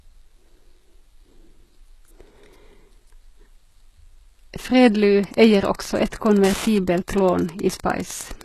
Fredly eier også et konvertibelt lån i SPICE.